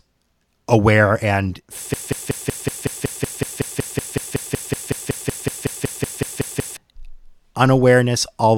aware and fixed unawareness all